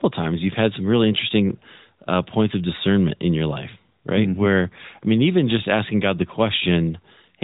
times you've had some really interesting uh, points of discernment in your life, right? Mm-hmm. Where, I mean, even just asking God the question,